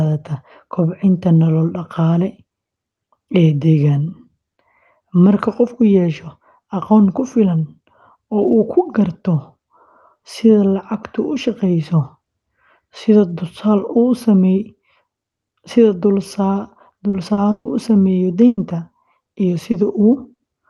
qaadata kobcinta nolol dhaqaale oo deggan; marka qofku yeesho aqoon ku filan oo uu ku garto sida lacagtu u shaqeyso, sida dulsaaru u saameeyo deynta, iyo sida